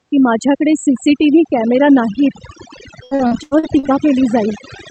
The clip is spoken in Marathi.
की माझ्याकडे सी.सी.टी.व्ही. कॅमेरा नाहीत तर आमच्यावर टीका केली जाईल